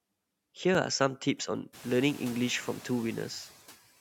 here are some tips on learning English from two winners